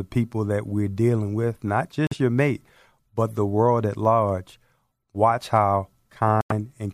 the people that we're dealing with, not just your mate, but the world at large, watch how kind and